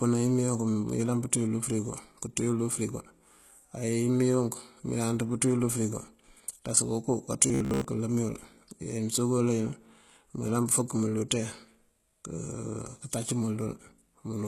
këpënan yí mee kunk mëyëlan kanţú yël dí ufërigo kënţú yël dí ufërigo. Á yí mee yunk yëlanţ pënţú dí ufërigo këntas kanko kalëmëna yul. Ye ngënsobela ngun mëyëlan kafëk mël dí uţee këtac mël dul